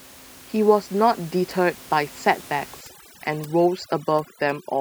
he was not deterred by setbacks and rose above them